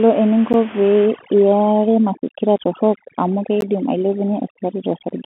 eninko pee iyarare mafikira torok amu keidim ailepunye esukari tosarge